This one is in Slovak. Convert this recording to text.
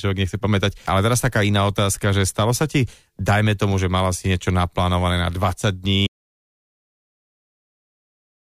človek nechce pamätať. Ale teraz taká iná otázka, že stalo sa ti, dajme tomu, že mala si niečo naplánované na 20 dní